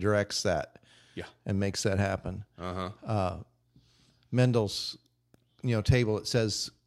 directs that. Yeah, and makes that happen. Uh-huh. Uh, Mendel's, you know, table it says